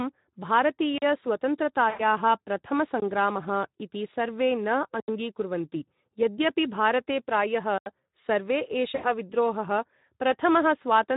भारतीय स्वतन्त्रतायाः प्रथमसङ्ग्रामः इति सर्वे न अङ्गीकुर्वन्ति, यद्यपि भारते प्रायः सर्वे एषः विद्रोहः, प्रथमः स्वातन्त्र्य